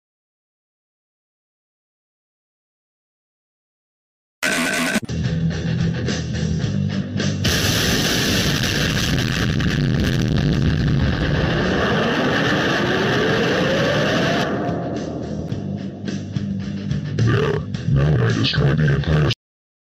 Yeah, no, I destroyed the entire I